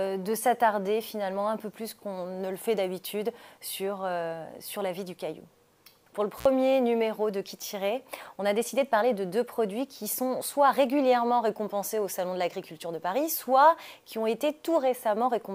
de s'attarder finalement un peu plus qu'on ne le fait d'habitude sur, sur la vie du caillou. Pour le premier numéro de Qui tirer, on a décidé de parler de deux produits qui sont soit régulièrement récompensés au Salon de l'Agriculture de Paris, soit qui ont été tout récemment